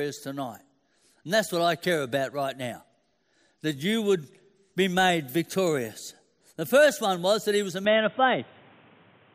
tonight. And that's what I care about right now that you would be made victorious. The first one was that he was a man of faith.